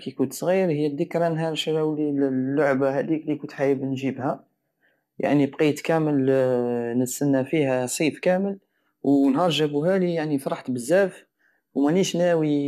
كي كنت صغير هي الدكرى نهار شراولي اللعبة هديك يعني بقيت كامل- نسنى فيها صيف كامل ونهار جابوهالي فرحت بزاف ومانيش ناوي